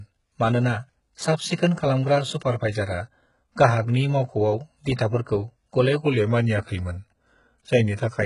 मानोना साफ-सिखोन खालामग्रा सुपारभाइजारआ गाहागनि मावख'आव दिथाफोरखौ गले-गले मानियाखैमोन, जायनि थाखाय